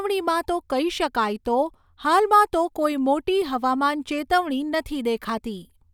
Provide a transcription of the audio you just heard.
ચેતવણીમાં તો કહી શકાય તો હાલમાં તો કોઈ મોટી હવામાન ચેતવણી નથી દેખાતી